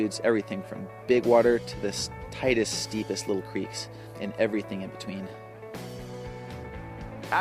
everything from big water to the tightest, steepest little creeks and everything in between.